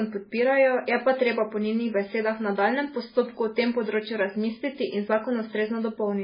podpirajo, je pa treba po njenih besedah v nadaljnjem postopku o tem področju razmisliti in zakon ustrezno dopolniti.